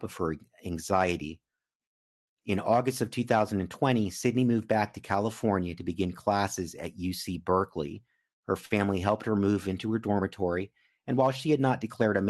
of her anxiety. In August of 2020, Sydney moved back to California to begin classes at UC Berkeley. Her family helped her move into her dormitory, and while she had not declared a